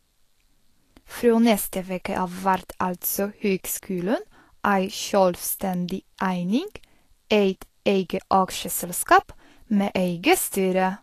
Frå neste veke av vert altså høgskulen ei sjølvstendig eining, eit eige aksjeselskap med eige styre.